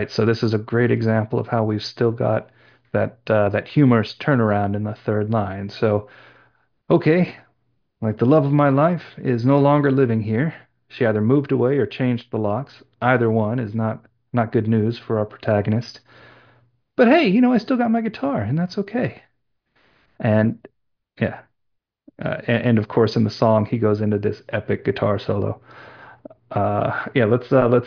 so this is a great example of how we've still got that uh, that humorous turnaround in the third line. So okay, Like the love of my life is no longer living here. She either moved away or changed the locks. Either one is not not good news for our protagonist. But hey, you know, I still got my guitar, and that's okay. And yeah, uh, and, and of course, in the song, he goes into this epic guitar solo. Uh, yeah, let's uh, let's